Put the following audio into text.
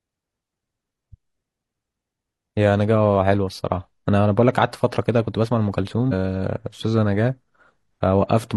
يا نجاة حلوة الصراحة أنا أنا بقول لك قعدت فترة كده كنت بسمع أم كلثوم آه، أستاذة نجاة فوقفت